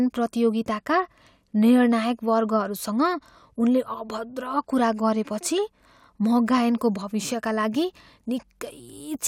प्रतियोगिताका निर्णायकवर्गहरूसँग उनले अभद्र कुरा गरेपछि म गायकको भविष्यका लागि निकै